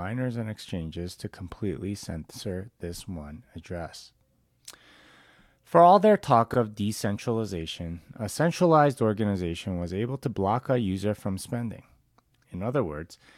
miners and exchanges to completely censor this one address. For all their talk of decentralization, a centralized organization was able to block a user from spending. In other words,